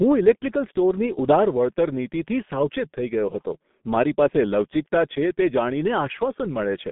હું ઇલેક્ટ્રિકલ સ્ટોરની ઉદાર વળતર નીતિથી સાવચેત થઈ ગયો હતો, મારી પાસે લવચીકતા છે, તે જાણીને આશ્વાસન મળે છે.